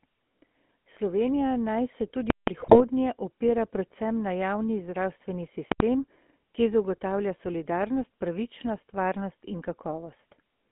Slovenija naj se tudi prihodnje opira predvsem na javni zdravstveni sistem, ki zagotavlja solidarnost, pravičnost, varnost in kakovost.